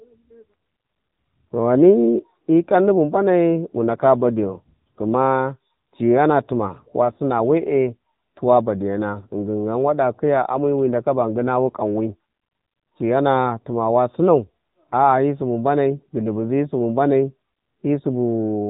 ghani hi kanni bu mbanai wu ndaka badiya gma ci Ghana tuma wa sina we`e tuwa badiyana ghingin ghan wada khiya gma wi ndaka ba nginawu kanwi ci Ghana tumawa sinau aa hi subu mbanai gulhubuji hi subu mbanai hi subu